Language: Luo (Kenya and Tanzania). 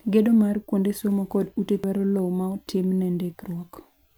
gedo mar kuonde somo kod ute dwaro lowo ma otim ne ndikruok.